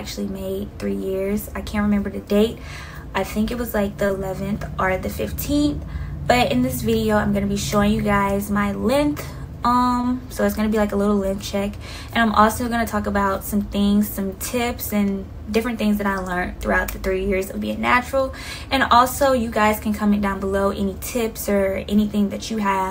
actually made three years. I can't remember the date. I think it was like the 11th or the 15th. But in this video, I'm going to be showing you guys my length, um so it's gonna be like a little live check and i'm also gonna talk about some things some tips and different things that i learned throughout the three years of being natural and also you guys can comment down below any tips or anything that you have